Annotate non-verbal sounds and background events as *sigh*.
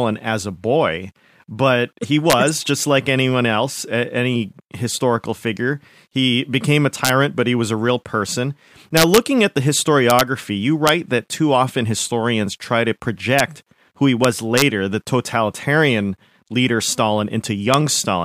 as a boy but he was *laughs* just like anyone else, any historical figure. He became a tyrant, but he was a real person. Now, looking at the historiography, you write that too often historians try to project who he was later, the totalitarian leader Stalin, into young Stalin,